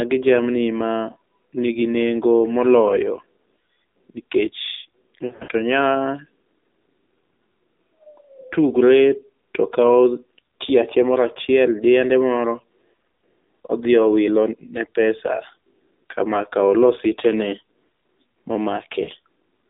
Magi jamni ma nigi nengo moloyo nikech ng'ato nya tugre to kawo chiache moro achiel, diende moro odhi owilo ne pesa kamaka olo sitene momake.